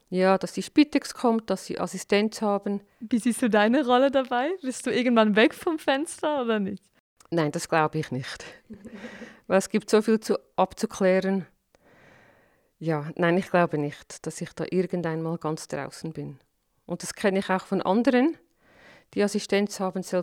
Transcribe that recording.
Ja, dass die Spitex kommt, dass sie Assistenz haben. Wie siehst du deine Rolle dabei? Bist du irgendwann weg vom Fenster oder nicht? Nein, das glaube ich nicht. Weil es gibt so viel zu, abzuklären. Ja, nein, ich glaube nicht, dass ich da irgendeinmal ganz draußen bin. Und das kenne ich auch von anderen, die Assistenz haben,